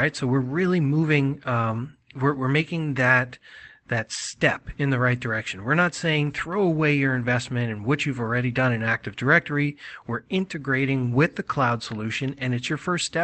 right? So we're really moving. Um, we're we're making that that step in the right direction. We're not saying throw away your investment in what you've already done in Active Directory. We're integrating with the cloud solution, and it's your first step